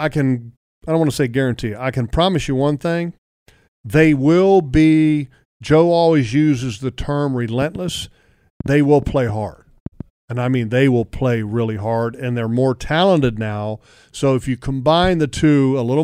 I can I don't want to say guarantee. I can promise you one thing. They will be Joe always uses the term relentless. They will play hard. And I mean they will play really hard and they're more talented now. So if you combine the two, a little